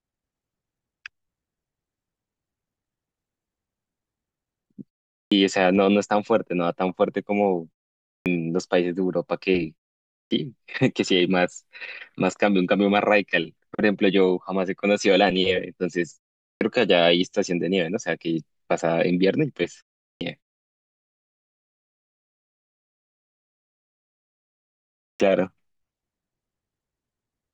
Sí, o sea, no, no es tan fuerte, no tan fuerte como en los países de Europa que, que sí, que sí hay más, más cambio, un cambio más radical. Por ejemplo, yo jamás he conocido la nieve, entonces creo que allá hay estación de nieve, ¿no? O sea, que pasa invierno y pues nieve. claro.